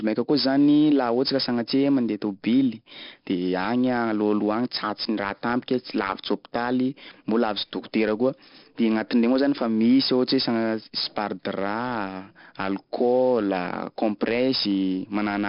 vonjimaiky koa zany laha ohatsy ka sagnatria iha mandeha tôbily de agny alohaloha agny tratsin-draha tampoky iha tsy lavitsy hôpitaly mbo lavitsy dokotera koa de agnatin'regny ao zany fa misy ohatsy hoe sagna- sparadrap, alcool a, compressy manahanahaka